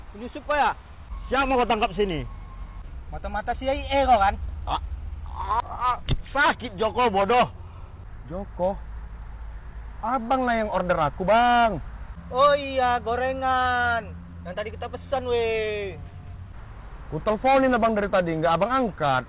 Yusuf kau ya? Siapa kau tangkap sini? Mata-mata si IE kau kan? Ah, ah, sakit Joko bodoh. Joko? Abang lah yang order aku bang. Oh iya gorengan yang tadi kita pesan weh. Ku teleponin abang dari tadi nggak abang angkat.